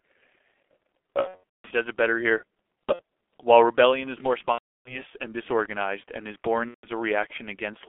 he says it better here. While rebellion is more spontaneous and disorganized and is born a reaction against